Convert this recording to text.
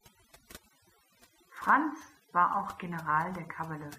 Franz war auch General der Kavallerie